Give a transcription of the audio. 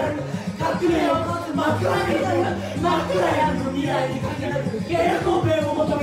える革命を起こす枕に真っ暗闇の未来にかけられるエルコンペを求め